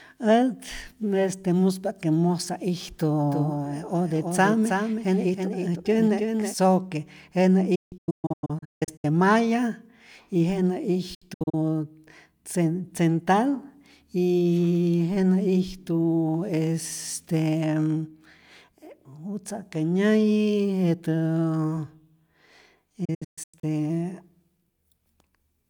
Ät este muspa't que mojsa ijtu ote tzame, jenä ijtu äjtyäjne'k, zoque, jenä ijtu este maya y jenä ijtu tsen tsental, yyy jenä ijtuuu estee jutza'ke nyäyi jetäää est.